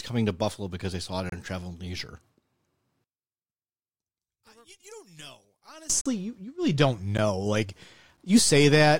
coming to Buffalo because they saw it in Travel and Leisure. you, you don't know. Honestly, you, you really don't know. Like, you say that,